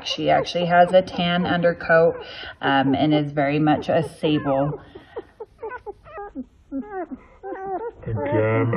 She actually has a tan undercoat um, and is very much a sable. Again,